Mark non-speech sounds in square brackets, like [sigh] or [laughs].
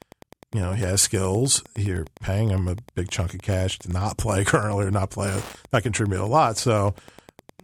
you know, he has skills. You're paying him a big chunk of cash to not play [laughs] currently or not play, not contribute a lot. So